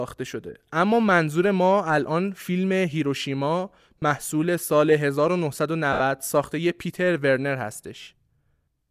ساخته شده اما منظور ما الان فیلم هیروشیما محصول سال 1990 ساخته ی پیتر ورنر هستش